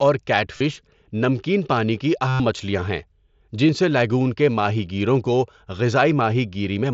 اور catfish نمکین پانی کی اہم مچھلیاں ہیں، جن سے لیگون کے ماہی گیروں کو غذائی ماہی گیری میں